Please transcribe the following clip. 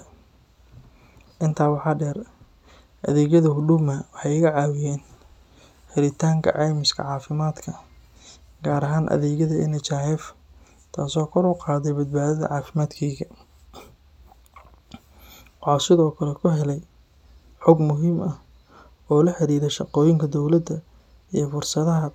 Intaa waxaa dheer, adeegyada Huduma waxay iga caawiyeen helitaanka caymiska caafimaadka, gaar ahaan adeegyada NHIF, taasoo kor u qaaday badbaadada caafimaadkayga. Waxaan sidoo kale ku helay xog muhiim ah oo la xiriirta shaqooyinka dowladda iyo fursadaha